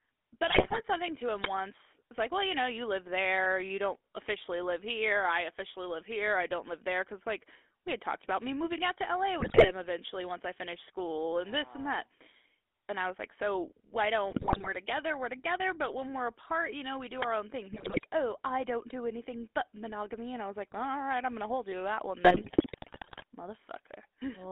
But I said something to him once. It's like, well, you know, you live there. You don't officially live here. I officially live here. I don't live there. Because, like, we had talked about me moving out to LA with him eventually once I finished school and this and that. And I was like, so why don't, when we're together, we're together, but when we're apart, you know, we do our own thing. And he was like, oh, I don't do anything but monogamy. And I was like, well, all right, I'm going to hold you to that one then. Motherfucker.